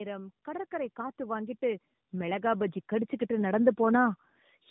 நேரம், கடற்கரை காத்து வாங்கிட்டு, மிளகாய் பஜ்ஜி கடிச்சிகிட்டு, நடந்து போனா